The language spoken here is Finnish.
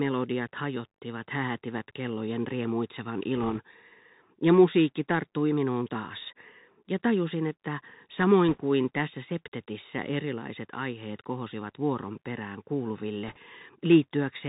melodiat hajottivat, häätivät kellojen riemuitsevan ilon. Ja musiikki tarttui minuun taas. Ja tajusin, että samoin kuin tässä septetissä erilaiset aiheet kohosivat vuoron perään kuuluville, liittyäkseen